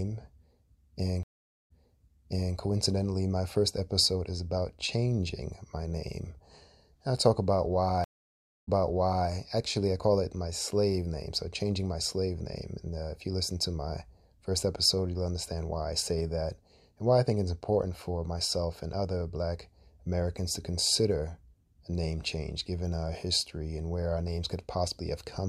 And coincidentally, my first episode is about changing my name. I talk about why. Actually, I call it my slave name, so changing my slave name. And uh, if you listen to my first episode, you'll understand why I say that and why I think it's important for myself and other black Americans to consider a name change given our history and where our names could possibly have come